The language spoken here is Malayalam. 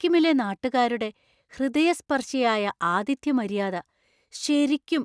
സിക്കിമിലെ നാട്ടുകാരുടെ ഹൃദയസ്പർശിയായ ആതിഥ്യമര്യാദ ശരിക്കും